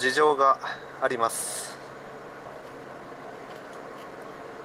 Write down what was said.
事情があります